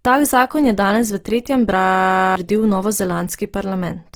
Tak zakon je danes v tretjem branju potrdil novozelandski parlament.